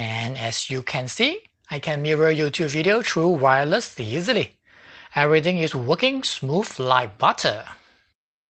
And as you can see, I can mirror YouTube video through wireless easily. Everything is working smooth like butter.